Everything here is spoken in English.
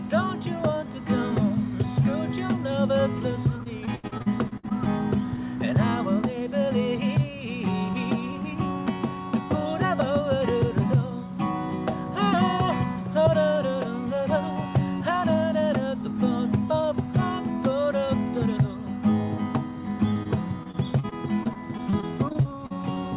so close to thee, and I will believe.